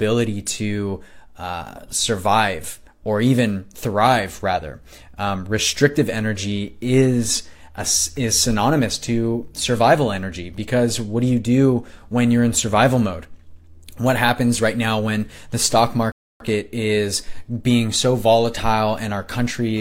ability to uh, survive or even thrive, rather. Um, restrictive energy is. A, is synonymous to survival energy because what do you do when you're in survival mode? what happens right now when the stock market is being so volatile and our country